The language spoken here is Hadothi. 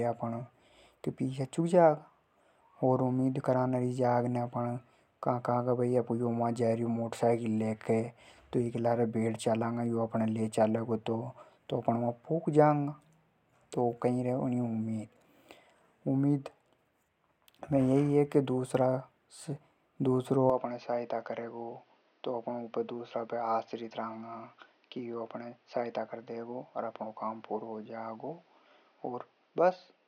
के भई यो अपनी सहायता कर देगो तो अपणो काम हो जागो।